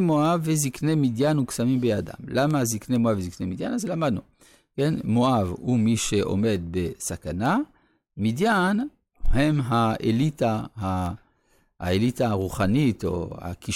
מואב וזקני מדיין וקסמים בידם. למה זקני מואב וזקני מדיין? אז למדנו. כן, מואב הוא מי שעומד בסכנה, מדיין הם האליטה, האליטה הרוחנית או